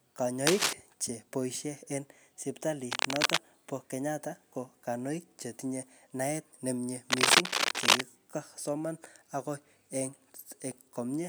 kanyaik che boisie en sipitalit notok bo Kenyatta ko kanyoik chetinye naet nemiee missing che kikosoman ako en-en komyee